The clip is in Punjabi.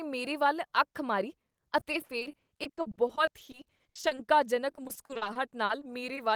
ਮੇਰੇ ਵੱਲ ਅੱਖ ਮਾਰੀ ਅਤੇ ਫਿਰ ਇੱਕ ਬਹੁਤ ਹੀ ਸ਼ੰਕਾਜਨਕ ਮੁਸਕਰਾਹਟ ਨਾਲ ਮੇਰੇ